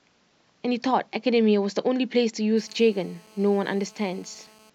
and you thought academia was the only place to use jargon no one understands